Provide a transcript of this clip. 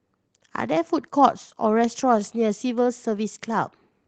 are there food courts or restaurants near Civil Service Club